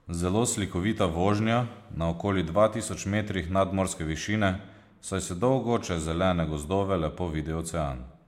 Zelo slikovita vožnja na okoli dva tisoč metrih nadmorske višine, saj se dolgo čez zelene gozdove lepo vidi ocean.